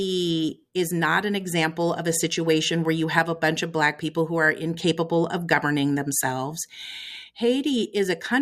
Haiti is not an example of a situation where you have a bunch of Black people who are incapable of governing themselves. Haiti is a